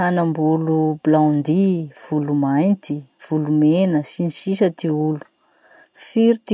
hanam-bolo blondy, volo mainty, volo mena sy ny sisa ty olo. Firy ty